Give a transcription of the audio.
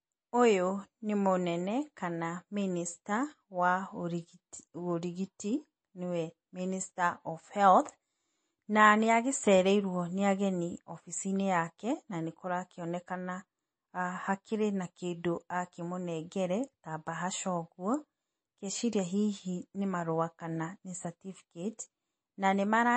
Ũyũ, nĩ mũnene kana minista wa ũrigiti nĩ we minister of health na, nĩ agĩcereirwo nĩ ageni obiciinĩ yake, na nĩkũrakĩonekana hakĩrĩ na kĩndũ, amũnengĩre ta mbahasha ũguo. Ngeciria hihi nĩ marũa kana hihi nĩ certificate,